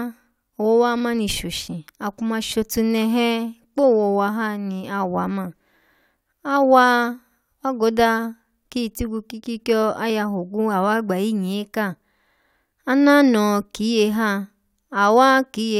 owowa ha mani shoshi akuma shotunetu kpowowa ha ni awa mani awa wa goda kiyiyigwu kikyikyo, ayahogwu wawa gbayi nye ka anamoho kiye ha, awa kiye